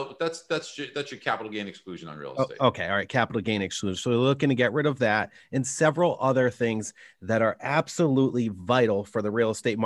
that's that's your, that's your capital gain exclusion on real oh, estate. Oh, okay, all right, capital gain exclusion. So we're looking to get rid of that and several other things that are absolutely vital for the real estate